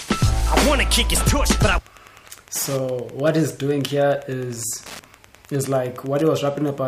I wanna kick his tush, but I. So, what he's doing here is is like what he was rapping about